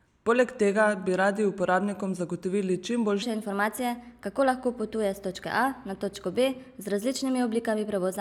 Poleg tega bi radi uporabnikom zagotovili čim boljše informacije, kako lahko potuje s točke A na točko B z različnimi oblikami prevoza,